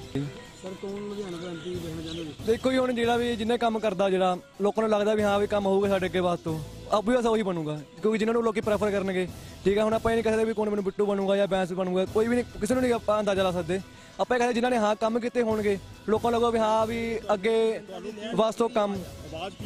sir ਕੌਣ ਲੁਧਿਆਣਾ ਕ੍ਰਾਂਤੀ ਦੇਖਣਾ ਚਾਹੁੰਦੇ ਦੇਖੋ ਜੀ ਹੁਣ ਜਿਹੜਾ ਵੀ ਜਿੰਨੇ ਕੰਮ ਕਰਦਾ ਜਿਹੜਾ ਲੋਕਾਂ ਨੂੰ ਲੱਗਦਾ ਵੀ ਹਾਂ ਵੀ ਕੰਮ ਹੋਊਗਾ ਸਾਡੇ ਅੱਗੇ ਵਾਸਤੋਂ ਆਬਵੀਅਸ ਉਹੀ ਬਣੂਗਾ ਕਿਉਂਕਿ ਜਿਨ੍ਹਾਂ ਨੂੰ ਲੋਕੀ ਪ੍ਰੈਫਰ ਕਰਨਗੇ ਠੀਕ ਹੈ ਹੁਣ ਆਪਾਂ ਇਹ ਨਹੀਂ ਕਹਿੰਦੇ ਵੀ ਕੋਣ ਮੈਨੂੰ ਬਿੱਟੂ ਬਣੂਗਾ ਜਾਂ ਬੈਂਸ ਬਣੂਗਾ ਕੋਈ ਵੀ ਨਹੀਂ ਕਿਸੇ ਨੂੰ ਨਹੀਂ ਆਪਾਂ ਅੰਦਾਜ਼ਾ ਲਾ ਸਕਦੇ ਆਪਾਂ ਕਹਿੰਦੇ ਜਿਨ੍ਹਾਂ ਨੇ ਹਾਂ ਕੰਮ ਕੀਤੇ ਹੋਣਗੇ ਲੋਕਾਂ ਲੱਗੋ ਵੀ ਹਾਂ ਵੀ ਅੱਗੇ ਵਾਸਤੋਂ ਕੰਮ ਆਵਾਜ਼